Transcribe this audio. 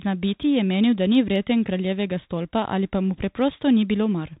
Znabiti je menil, da ni vreden kraljevega stolpa, ali pa mu preprosto ni bilo mar.